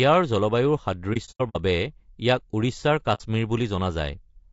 ইয়াৰ জলবায়ুৰ সাদৃশ্যৰ বাবে, ইয়াক "উৰিষ্যাৰ কাশ্মীৰ" বুলি জনা যায়।